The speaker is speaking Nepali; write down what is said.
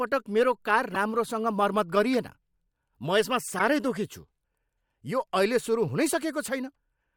पटक मेरो कार राम्रोसँग मर्मत गरिएन। म यसमा साह्रै दुखी छु। यो अहिले सुरु हुनै सकेको छैन